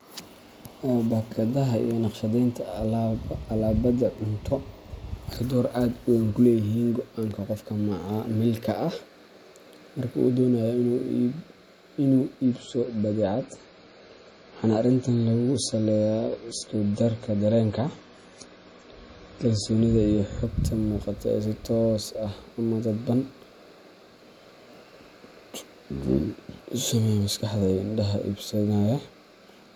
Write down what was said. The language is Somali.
Baakadaha iyo nashqadeynta alaabada cunto waxay door aad u weyn ku leeyihiin go’aanka qofka macaamilka ah marka uu doonayo inuu iibso badeecad, waxaana arrintan lagu saleeyaa isku darka dareenka, kalsoonida, iyo xogta muuqata ee si toos ah ama dadban u saameeya maskaxda iyo indhaha iibsadaha.